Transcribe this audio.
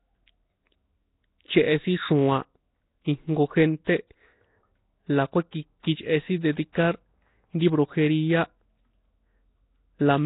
chehe sin xro̱a̱n ijnko gente la kueki kichꞌe sin dedicar ri brujeriaá la